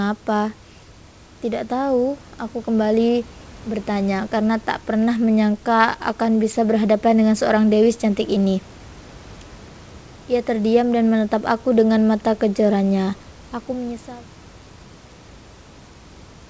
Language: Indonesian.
Mengapa? Tidak tahu. Aku kembali bertanya karena tak pernah menyangka akan bisa berhadapan dengan seorang dewi cantik ini. Ia terdiam dan menatap aku dengan mata kejarannya. Aku menyesal telah mengucapkannya. Ragu dan perlahan ia